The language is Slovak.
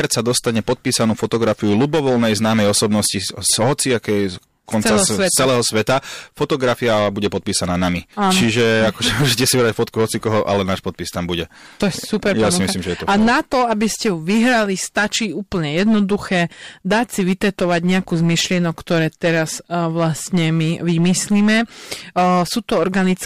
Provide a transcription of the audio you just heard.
dostane podpísanú fotografiu ľubovoľnej známej osobnosti z hociakej konca celého sveta. celého sveta. Fotografia bude podpísaná nami. Áno. Čiže akože môžete si vrať fotku hoci koho, ale náš podpis tam bude. To je super. Ja si myslím, že je to A fair. na to, aby ste ju vyhrali, stačí úplne jednoduché dať si vytetovať nejakú z myšlienok, ktoré teraz uh, vlastne my vymyslíme. Uh, sú to organické